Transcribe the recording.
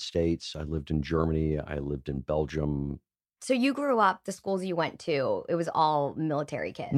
States. I lived in Germany. I lived in Belgium, so you grew up, the schools you went to, it was all military kids.